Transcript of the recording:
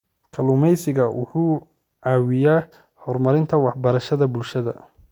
Kalluumeysigu wuxuu caawiyaa horumarinta waxbarashada bulshada.